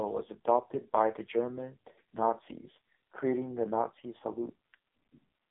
was adopted by the German Nazis, creating the Nazi salute.